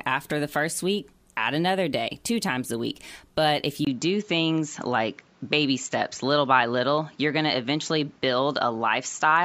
after the first week, add another day, two times a week. But if you do things like baby steps, little by little, you're going to eventually build a lifestyle